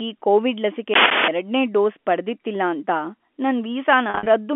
Covid ಲಸಿಕೆಯ ಎರಡ್ನೇ dose ಪಡ್ದಿತ್ತಿಲ್ಲ ಅಂತ ನನ್ ವೀಸಾನ ರದ್ದು